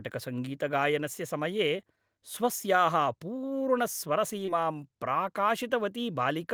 कर्नाटकसङ्गीतगायनस्य समये स्वस्याः पूर्णस्वरसीमां प्राकाशितवती बालिका